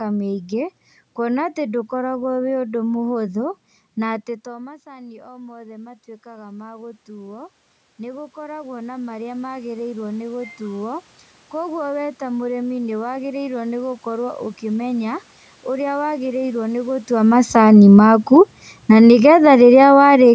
mĩingĩ kuona atĩ ndũkoragwo wĩ ũndũ mũhũthu na atĩ to macani o mothe matwĩkaga magũtũo nĩgũkoragwo na marĩa magĩrĩrwo nĩgũtũo kogũo wee ta mũrĩmi nĩwagĩrĩirwo nĩgũkorwo ũkĩmenya ũrĩa wagĩrĩirwo nĩgũtũa macani maku na nĩgetha rĩrĩa warĩkia